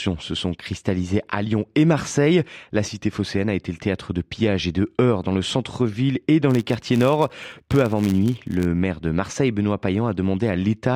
se sont cristallisées à Lyon et Marseille. La cité phocéenne a été le théâtre de pillages et de heurts dans le centre-ville et dans les quartiers nord. Peu avant minuit, le maire de Marseille, Benoît Payan, a demandé à l'État